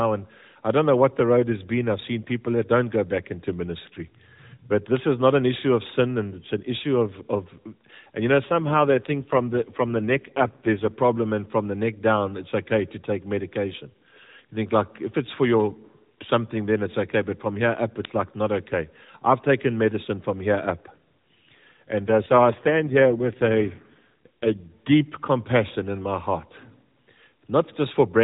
and I don't know what the road has been. I've seen people that don't go back into ministry. But this is not an issue of sin, and it's an issue of, of and you know, somehow they think from the, from the neck up there's a problem, and from the neck down it's okay to take medication. You think, like, if it's for your something, then it's okay, but from here up it's like not okay. I've taken medicine from here up. And uh, so I stand here with a, a deep compassion in my heart. Not just for